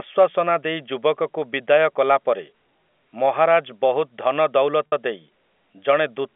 ଆଶ୍ୱାସନା ଦେଇ ଯୁବକକୁ ବିଦାୟ କଲାପରେ, ମହାରାଜ୍ ବହୁତ୍ ଧନଦୌଲତ ଦେଇ, ଜଣେ